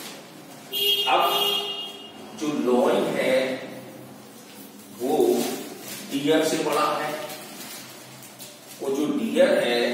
dear से बड़ा है वो जो डियर है